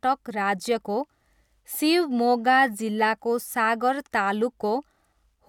राज्यको शिवमोग्गा जिल्लाको सागर तालुकको